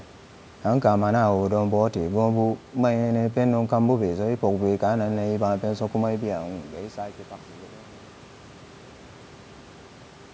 anka mana wo donbu te goon bu nmanyenan pendon kambube so ai pogbe kananan i baan penso kuma i pewa wuun i saki faksi ge penbufe wo nya bu pirama